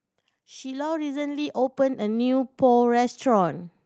Shiloh recently opened a new Pho restaurant